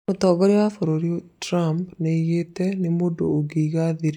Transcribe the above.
Mũtongoria wa bũrũri Trump nĩoigĩte "nĩ mũndũ ũngĩiga thiri"